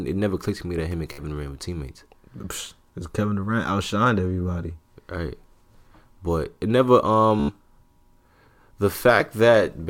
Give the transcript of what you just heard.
It never clicked to me that him and Kevin Durant were teammates. Because Kevin Durant outshined everybody. Right, but it never um. The fact that